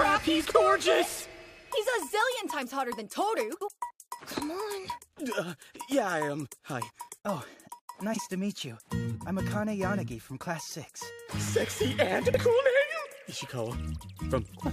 crap, he's gorgeous! He's a zillion times hotter than Toru! Come on. Uh, yeah, I am. Um, hi. Oh, nice to meet you. I'm Akane Yanagi from Class 6. Sexy and a cool name? Ishikawa from Class